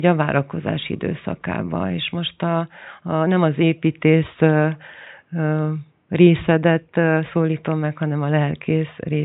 a várakozás időszakába, és most a, a nem az építész ö, ö, részedet szólítom meg, hanem a lelkész